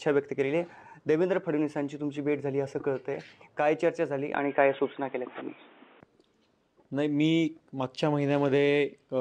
व्यक्त केली आहे देवेंद्र फडणवीसांची तुमची भेट झाली असं कळतंय काय चर्चा झाली आणि काय सूचना केल्या त्यांनी नाही मी मागच्या महिन्यामध्ये